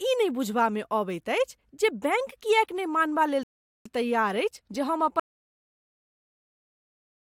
ई नहि बुझबामे अबैत अछि जे बैंक किएक ने मानबालेल तैआर अछि जे हम अपन